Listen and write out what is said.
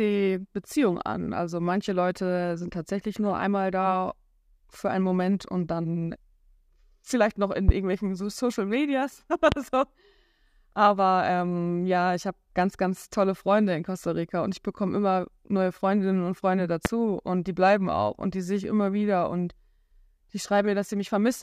die Beziehung an. Also manche Leute sind tatsächlich nur einmal da für einen Moment und dann vielleicht noch in irgendwelchen Social Medias oder so. Aber ähm, ja, ich habe ganz, ganz tolle Freunde in Costa Rica und ich bekomme immer neue Freundinnen und Freunde dazu und die bleiben auch und die sehe ich immer wieder und die schreiben mir, dass sie mich vermissen